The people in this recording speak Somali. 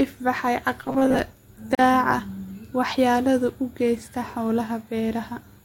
ifbaxaya caqabadaha daaqa waxyeellada u geysta hawlaha beeraha.